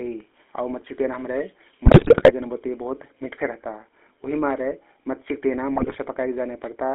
हइ आउ मछ्छी तेना हम्रे मजस्ती पकाइ जन्बोते यी बहुत मिठ फे रहता । उहिमारे मछ्छिक तेना मजासे पकाई जानेक पर्ता